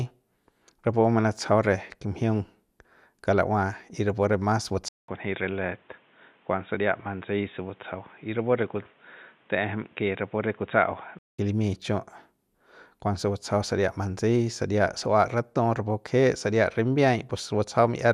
rapu manatsajau re kimjiung kala'ua y rapu re mas batsajau kunji re let kuanse saria mantsi se batsajau y rapu re taejem rapu re kutsa'au lo ke limi chiu kuanse batsajau saria mantsi saria su'ua ratu rapu kje saria rimbiay pus batsajau mi'ia